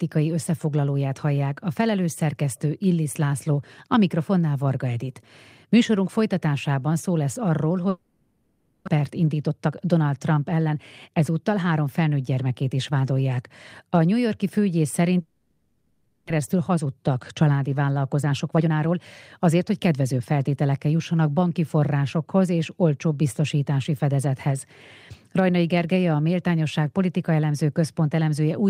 összefoglalóját hallják, a felelős szerkesztő Illis László, a mikrofonnál Varga Edit. Műsorunk folytatásában szó lesz arról, hogy pert indítottak Donald Trump ellen, ezúttal három felnőtt gyermekét is vádolják. A New Yorki főgyész szerint keresztül hazudtak családi vállalkozások vagyonáról, azért, hogy kedvező feltételekkel jussanak banki forrásokhoz és olcsóbb biztosítási fedezethez. Rajnai Gergely, a Méltányosság Politika Elemző Központ elemzője úgy